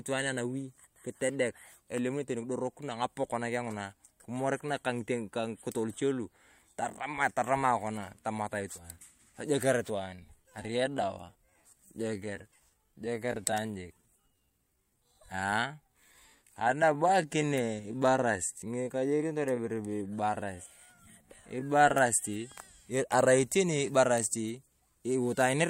itwaan anawi, kitedek elemonio teni kidorokino ng’apoko nakeng ng'una, kimorikinae kaa ng’ikitoo luche lu, taramae taramae kona tamat itwaan. Tojeker itwaan arai edawa, tojeker itwaan arai edawa, tojeker tojeker itwaan jik aah anibo akinee ibarasit ng’esi kajokinitor ayong ibere be ibasarit. Ibasariti arai teni ibarasiti lutanare